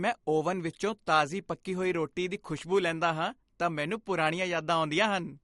ਮੈਂ ਓਵਨ ਵਿੱਚੋਂ ਤਾਜ਼ੀ ਪੱਕੀ ਹੋਈ ਰੋਟੀ ਦੀ ਖੁਸ਼ਬੂ ਲੈਂਦਾ ਹਾਂ ਤਾਂ ਮੈਨੂੰ ਪੁਰਾਣੀਆਂ ਯਾਦਾਂ ਆਉਂਦੀਆਂ ਹਨ।